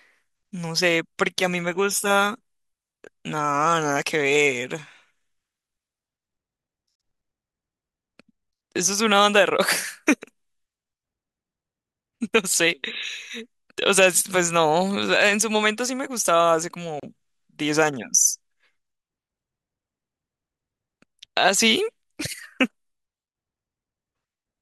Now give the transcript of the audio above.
no sé, porque a mí me gusta, nada, nada que ver. Eso es una banda de rock. No sé, o sea, es- pues no, o sea, en su momento sí me gustaba hace como 10 años. ¿Ah, sí?